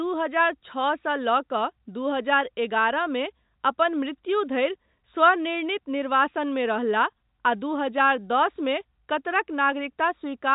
दू हजार छओ सँ लऽ कऽ दू हजार एगारह मे अपन मृत्यु धरि स्वनिर्णीत निर्वासनमे रहलाह, आ दू हजार दश मे कतरक नागरिकता स्वीकार